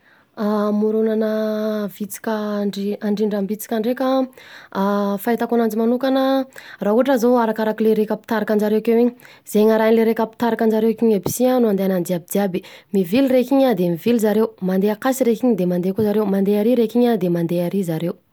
Hamoronana vitsika handrindram-bitsika ndreka an, a fahitako ananjy manokana an, raha ohatra zao arakaraka le raika mpitarika anjareo iny, zay arahan'ny le raika mpitarika anjareo akeo iny aby si no andehanan'ny jiaby jiaby, mivily raiky iny, de mivily zareo, mandeha akasy raiky iny de mandeha koa zareo, mandeha ary raiky iny an, de mandeha ary zareo.